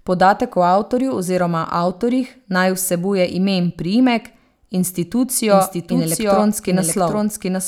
Podatek o avtorju oziroma avtorjih naj vsebuje ime in priimek, institucijo in elektronski naslov.